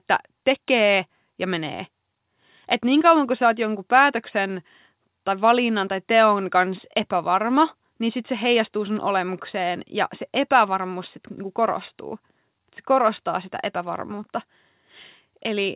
että tekee ja menee. Et niin kauan kun sä oot jonkun päätöksen tai valinnan tai teon kanssa epävarma, niin sit se heijastuu sun olemukseen ja se epävarmuus sit niinku korostuu. Et se korostaa sitä epävarmuutta. Eli